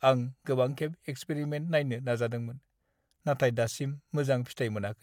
आं गोबांखेब एक्सपेरिमेन्ट नायनो नाजादोंमोन, नाथाय दासिम मोजां फिथाय मोनाखै।